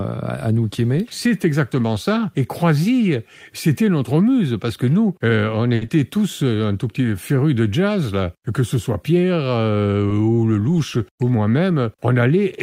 euh, à nous qui aimer C'est exactement ça. Et Croisy, c'était notre muse parce que nous, euh, on était tous euh, un tout petit féru de jazz, que ce soit Pierre ou le Louche ou moi-même, on allait